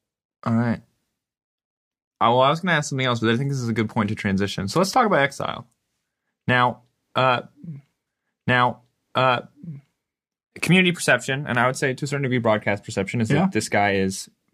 All right. well, I was going to ask something else, but I think this is a good point to transition. So let's talk about Exile. Now, uh, community perception, and I would say to a certain degree, broadcast perception is yeah. that this guy is